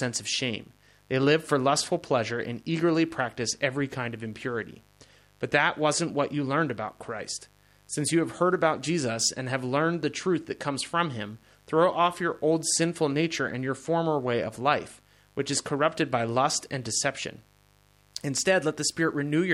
sense of shame. They live for lustful pleasure and eagerly practice every kind of impurity. But that wasn't what you learned about Christ. Since you have heard about Jesus and have learned the truth that comes from him, throw off your old sinful nature and your former way of life, which is corrupted by lust and deception. Instead, let the Spirit renew your